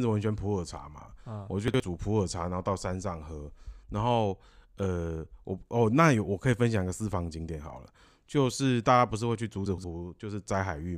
子我选普洱茶嘛，我就会煮普洱茶，然后到山上喝。然后呃我哦那我可以分享一个私房景点好了，就是大家不是会去竹子湖就是摘海芋